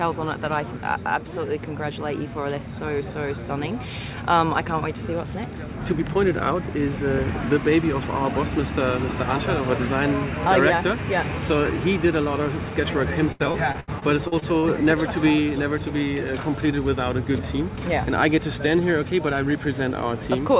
on it that I absolutely congratulate you for. They're so, so stunning. Um, I can't wait to see what's next. To be pointed out is uh, the baby of our boss, Mr. Mr. Asher, our design oh, director. yeah. yeah. So he did a lot of sketch work himself, but it's also never to be never to be uh, completed without a good team. Yeah. And I get to stand here, okay, but I represent our team. Of